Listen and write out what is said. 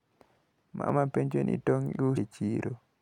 Mama penjo ni tong` iuso e chiro.